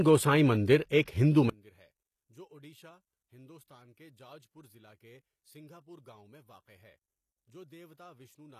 Gaussian مندر ایک ہندو مندر ہے جو اڈیشہ، ہندوستان کے جاج پور ضلع کے سنگھا پور گاؤں میں واقع ہے جو دیوتا وشنو